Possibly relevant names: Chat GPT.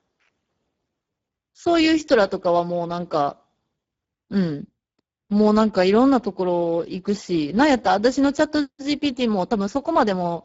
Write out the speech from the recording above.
そういう人らとかはもうなんか、うん、もうなんかいろんなところ行くし、なんやったら私のチャット GPT も多分そこまでも